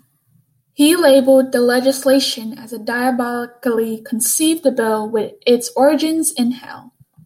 He labelled the legislation as a diabolically conceived bill with its origins in hell.